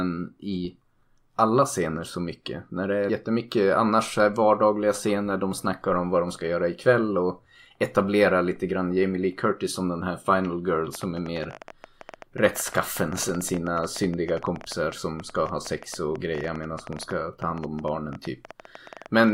i alla scener så mycket. När det är jättemycket annars är vardagliga scener, de snackar om vad de ska göra ikväll och etablerar lite grann Jamie Lee Curtis som den här final girl som är mer rättskaffens än sina syndiga kompisar som ska ha sex och greja medan hon ska ta hand om barnen typ. Men